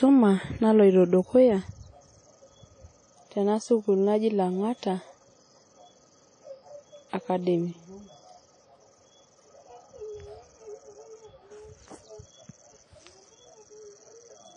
naloito dukuya tena sukuul naji Langata academyy